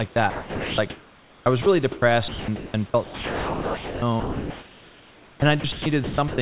like that. It was just like, I was really depressed and, and felt suicidal thoughts of my own. And, and I just needed something,